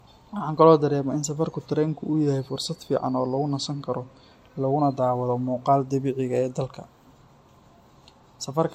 Waxaan kaloo dareemay in safarka tarenku uu yahay fursad fiican oo lagu nasan karo laguna daawado muuqaalka dabiiciga ah ee dalka. Safarkaasi